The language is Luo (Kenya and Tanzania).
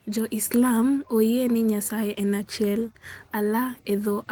Jo-Islam oyie ni Nyasaye en achiel. Allah e